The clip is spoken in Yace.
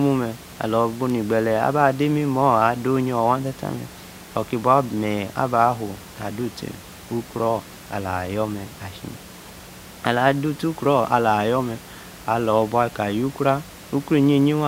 mee alor bi. negbele. abi-dadí-ímimee-moor. ada. oyior. waa tataa. mee. orr tee bua. bi-meyin-aba-fuu. aj̄u-uttee okro. alor-ayor mee. alor. adu-ttee okro-or. alor. ayor mee. alor bua. kaa yuu-kro. oro. iyíe-yīe waa